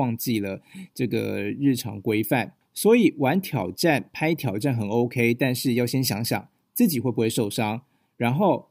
忘记了这个日常规范。所以玩挑战、拍挑战很 OK，但是要先想想自己会不会受伤，然后